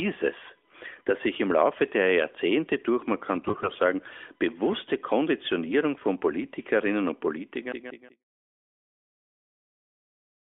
dieses, dass sich im Laufe der Jahrzehnte durch, man kann durchaus sagen, bewusste Konditionierung von Politikerinnen und Politikern